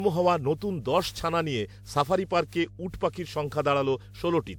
হওয়া নতুন দশ ছানা নিয়ে সাফারী পার্কে উটপাখির সংখ্যা দাঁড়ালো ষোলটিতে